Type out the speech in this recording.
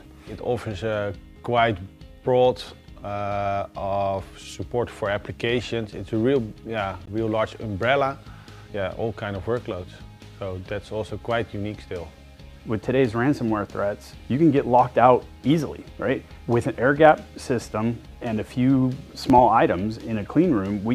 It offers a quite broad uh, of support for applications. It's a real, yeah, real large umbrella, yeah, all kind of workloads. So that's also quite unique still with today's ransomware threats, you can get locked out easily, right? With an air gap system and a few small items in a clean room, we